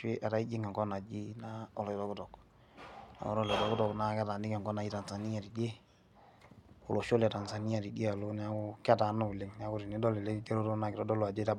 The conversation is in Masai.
ashu etaa ijing enkop naji oloitoktok, naa ore oloitoktok naa ketaaniki enkop naji tanzania tiidie, olosho le tanzania tidiaalo niaku ketaana oleng . Niaku tenidolo ele kigeroto naa kitodolu ajo